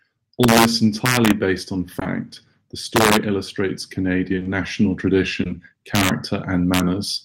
Almost entirely based on fact, the story illustrates Canadian national tradition, character and manners.